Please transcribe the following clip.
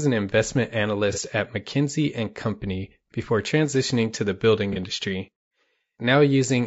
an investment analyst at McKinsey and Company before transitioning to the building industry. Now using